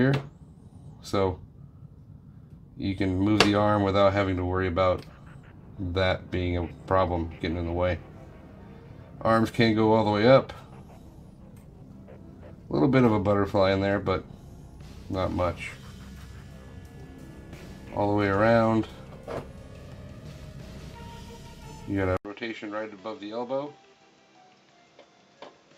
So you can move the arm without having to worry about that being a problem getting in the way. Arms can't go all the way up. A little bit of a butterfly in there, but not much. All the way around. You got a rotation right above the elbow.